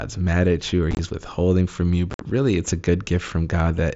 God's mad at you or he's withholding from you. But really, it's a good gift from God that